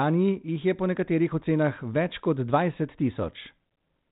jih je po nekaterih ocenah več kot dvajset tisoč.